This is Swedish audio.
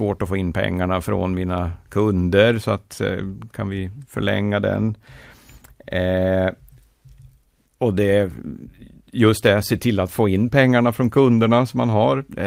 svårt att få in pengarna från mina kunder så att eh, kan vi förlänga den. Eh, och det just det, se till att få in pengarna från kunderna som man har,